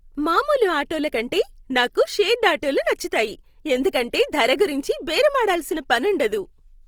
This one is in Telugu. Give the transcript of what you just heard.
మామూలు ఆటోల కంటే, నాకు షేర్డ్ ఆటోలు నచ్చుతాయి, ఎందుకంటే ధర గురించి బేరమాడాల్సిన పనుండదు.